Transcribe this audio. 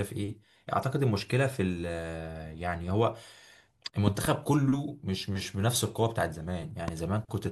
في ايه اعتقد المشكلة في ال- آه، يعني هو المنتخب كله مش مش بنفس القوة بتاعت زمان يعني زمان كنت